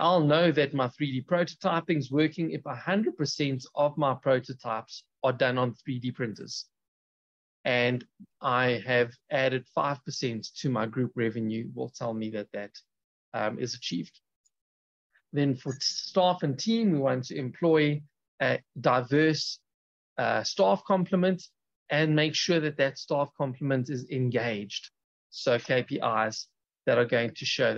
I'll know that my 3D prototyping is working if 100% of my prototypes are done on 3D printers and I have added 5% to my group revenue, will tell me that that um, is achieved. Then for staff and team, we want to employ a diverse uh, staff complement and make sure that that staff complement is engaged. So KPIs that are going to show